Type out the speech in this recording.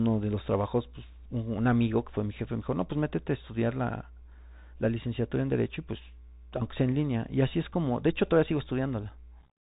uno de los trabajos, pues un, un amigo que fue mi jefe me dijo, no, pues métete a estudiar la, la licenciatura en Derecho y pues, aunque sea en línea. Y así es como, de hecho todavía sigo estudiándola.